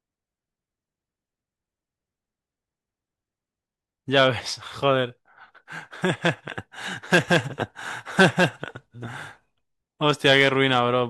Ya ves, joder. Hostia, qué ruina, bro.